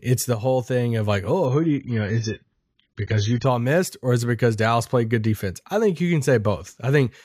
it's the whole thing of like, oh, who do you, you know, is it because Utah missed or is it because Dallas played good defense? I think you can say both. I think